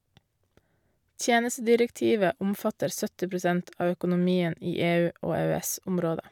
- Tjenestedirektivet omfatter 70 prosent av økonomien i EU og EØS-området.